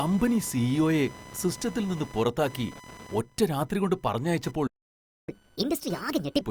Company സി.ഇ.ഒ.യെ സിസ്റ്റത്തിൽ നിന്ന് പുറത്താക്കി ഒറ്റരാത്രികൊണ്ട് പറഞ്ഞയച്ചപ്പോൾ ഇൻഡസ്ട്രി ആകെ ഞെട്ടിപ്പോയി.